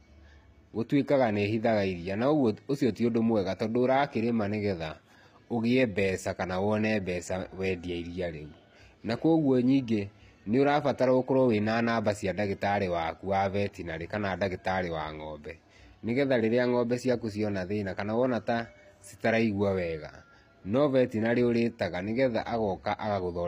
gũtwĩkaga nĩcihithaga irĩĩa na ũcio ti ũndũ mwega tondũ ũrakĩrĩma nĩ getha ũgĩe mbeca kana wone mbeca wendia iriia rĩu na kũoguo ningĩ nĩ ũrabatara ũkorwo wĩna namba cia ndagĩtarĩ waku wa betinarĩ kana ndagĩtarĩ wa ng'ombe, nĩgetha rĩrĩa ng'ombe ciaku ciona thĩna kana wona ta citaraigwa wega, no vetinarĩ ũrĩtaga nĩgetha agoka agagũthondekera